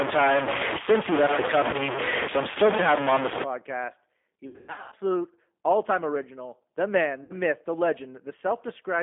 time since he left the company. So I'm stoked to have him on this podcast. He was an absolute all time original, the man, myth, the legend, the self described